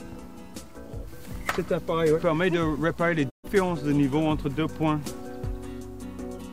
Cet appareil ouais, permet de réparer les différences de niveau entre deux points.